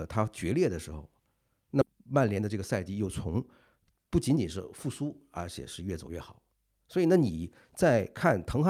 他决裂的时候，那曼联的这个赛季又从不仅仅是复苏，而且是越走越好。所以呢，你在看滕哈